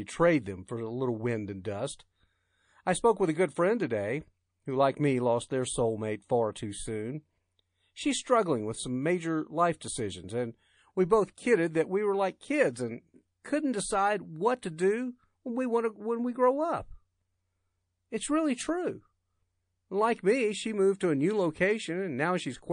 trade them for a little wind and dust. I spoke with a good friend today who, like me, lost their soulmate far too soon. She's struggling with some major life decisions, and we both kidded that we were like kids and couldn't decide what to do when we want to, when we grow up. It's really true. Like me, she moved to a new location and now she's